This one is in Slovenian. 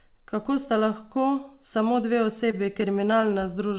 Kako sta lahko samo dve osebi kriminalna